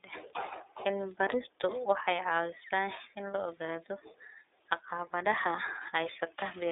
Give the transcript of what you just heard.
Cilmi-baaristu waxay caawisaa in la ogaado caqabadaha haysta